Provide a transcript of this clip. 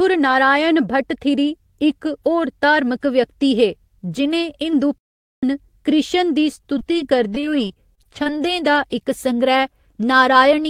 नारायण भट्टथिरी इक होर धार्मक व्यक्ति हे जि'नें हिंदू भगवान कृश्ण दी स्तुति करदे होई छंदें दा इक संग्रैह् नारायणियम